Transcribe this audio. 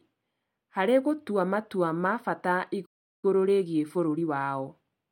harĩ gũtua matua ma bata igũrũ rĩigiĩ bũrũri wao.